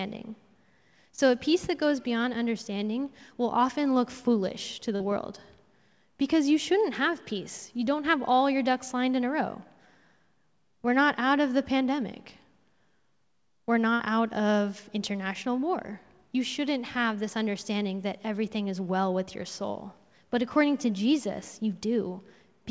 So, a peace that goes beyond understanding will often look foolish to the world because you shouldn't have peace. You don't have all your ducks lined in a row. We're not out of the pandemic, we're not out of international war. You shouldn't have this understanding that everything is well with your soul. But according to Jesus, you do